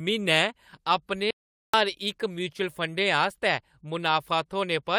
म्हीनै अपने हर इक म्युचल फंडें आस्तै मनाफा थ्होने पर